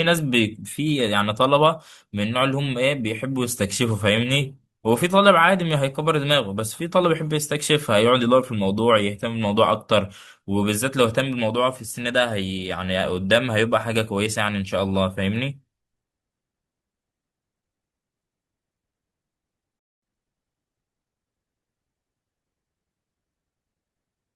ناس بي في يعني طلبة من النوع اللي هم إيه بيحبوا يستكشفوا فاهمني هو في طالب عادي ما هيكبر دماغه بس في طالب يحب يستكشف هيقعد يدور في الموضوع يهتم بالموضوع أكتر وبالذات لو اهتم بالموضوع في السن ده هي يعني قدام هيبقى حاجة كويسة يعني إن شاء الله فاهمني